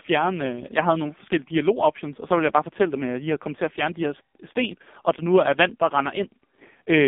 fjerne, øh, jeg havde nogle forskellige dialog-options, og så ville jeg bare fortælle dem, at jeg lige havde kommet til at fjerne de her sten, og der nu er vand, der render ind. Øh,